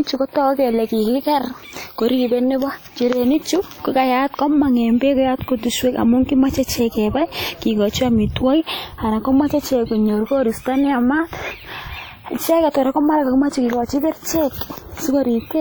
ko toguu kele kikiker koribe nepo, inchirenichu ko komong en beek ak koyat kutuswek amun moche ichek kebai kikochi amitwokik anan ko moche ichek konyor koristo ne yamat , icheget kora ko mara kokimoche kikochi kerichek si koribkee